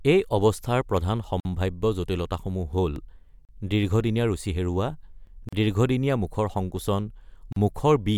এই অৱস্থাৰ প্ৰধান সম্ভাৱ্য জটিলতাসমূহ হ’ল দীৰ্ঘদিনীয়া ৰুচি হেৰুৱা, দীৰ্ঘদিনীয়া মুখৰ সংকোচন, মুখৰ